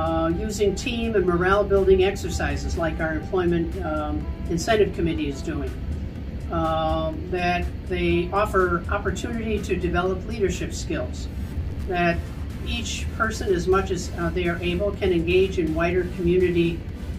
Uh, using team and morale building exercises like our employment um, incentive committee is doing. Uh, that they offer opportunity to develop leadership skills. That each person, as much as uh, they are able, can engage in wider community,